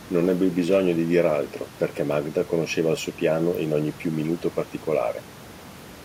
Non ebbe bisogno di dir altro, perché Magda conosceva il suo piano in ogni più minuto particolare.